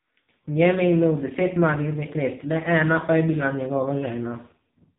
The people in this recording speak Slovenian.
V njem je imel deset mladih deklet, le ena pa je bila njegova žena.